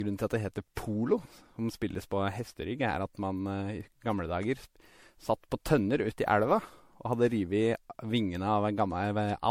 til at det heter polo, som spiller på hesterygg, er at man i gamledager sp satt på tønner ute i elva og hadde rivi a vingene av ei gamma eve and.